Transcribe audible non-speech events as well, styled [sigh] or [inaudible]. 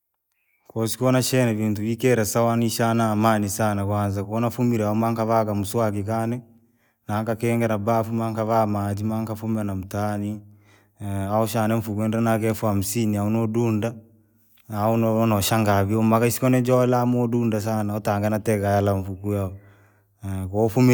Koo siku nashine kintu ikeraa sawa nishana namani sana kwanza konafumiree maanikava akanswali kane, na nikakingira bafu maankavaa maji maanikafuna na mtaani. [hesitation] ushane mfukwi ndeenina kaelfu hamsini au nodundaa, huonova nashangaasii huyumaka nasiko nijote amuodunda sunaa utange natee kahela mfukwii hao, [hesitation] kotumiree